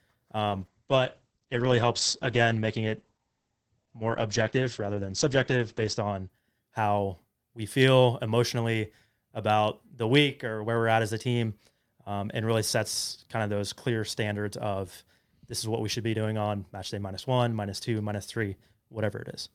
Um, but it really helps, again, making it more objective rather than subjective based on how we feel emotionally about the week or where we're at as a team um, and really sets kind of those clear standards of this is what we should be doing on match day minus one, minus two, minus three, whatever it is.